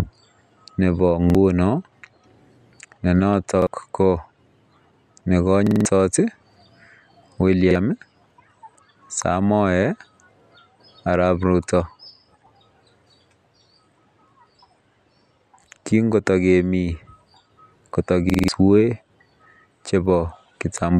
nebo nguno nenotok ko nekonyitot william samoei arap ruto kingotagemi kotake sue chebo